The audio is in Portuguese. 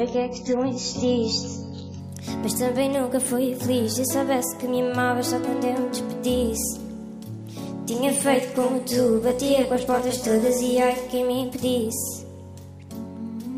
Para que é que tu insististe Mas também nunca fui feliz Se eu soubesse que me amavas Só quando eu me despedisse Tinha feito como tu Batia com as portas todas E ai quem me impedisse